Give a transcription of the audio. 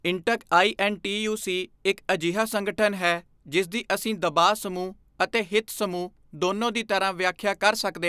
ਇੰਟਕ ਆਈਐੱਨਟੀਯੂਸੀ ਇੱਕ ਅਜਿਹਾ ਸੰਗਠਨ ਹੈ ਜਿਸਦੀ ਅਸੀਂ ਦਬਾਅ ਸਮੂਹ ਅਤੇ ਹਿੱਤ ਸਮੂਹ ਦੋਨੋਂ ਦੀ ਤਰਾਂ ਵਿਆਖਿਆ ਕਰ ਸਕਦੇ